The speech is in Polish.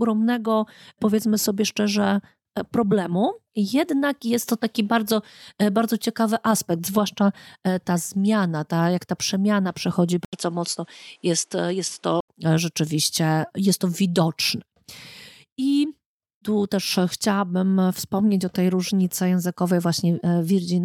ogromnego, powiedzmy sobie szczerze, E, problemu. Jednak jest to taki bardzo, e, bardzo ciekawy aspekt, zwłaszcza e, ta zmiana, ta, jak ta przemiana przechodzi bardzo mocno, jest, jest to rzeczywiście, jest to widoczne. I tu też chciałabym wspomnieć o tej różnicy językowej właśnie